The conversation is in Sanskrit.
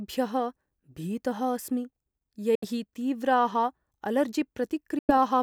भीतः अस्मि यैः तीव्राः अलर्जिप्रतिक्रियाः